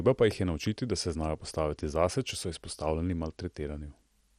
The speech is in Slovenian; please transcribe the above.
Treba pa jih je naučiti, da se znajo postaviti zase, če so izpostavljeni maltretiranju.